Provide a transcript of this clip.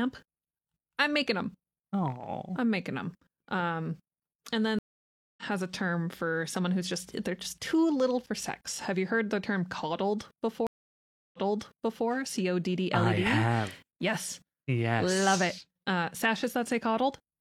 I'm making them. Oh. I'm making them. Um, and then has a term for someone who's just they're just too little for sex. Have you heard the term coddled before? C O D D L E D. I have. Yes. Yes. Love it. Uh, sashes that say coddled.